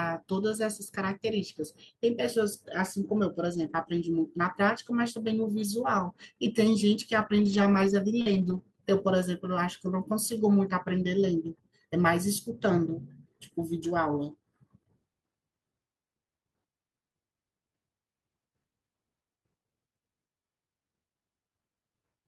todas essas características. Tem pessoas, assim como eu, por exemplo, aprende muito na prática, mas também no visual. E tem gente que aprende jamais ali lendo. Eu, por exemplo, eu acho que eu não consigo muito aprender lendo, é mais escutando, tipo vídeo aula.